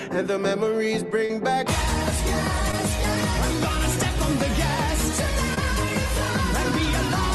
And the memories bring back. Yes, yes.